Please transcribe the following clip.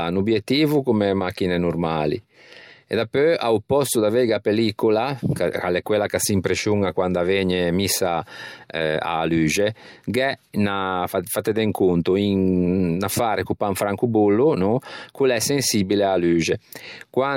un obiettivo comme e machine normali e dapeu a-o pòsto de aveighe a pellicola ch'a l'é quella ch'a s'imprescioña quande a vëgne missa a-a luxe, gh'é ne fateve un conto un affare ch'o pâ un francobollo, no, ch'o l'é sensibile a-a luxe.